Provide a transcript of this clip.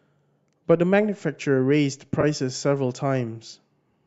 but the manufacturer raised prices several times